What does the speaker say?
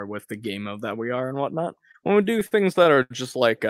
with the game of that we are and whatnot. When we do things that are just like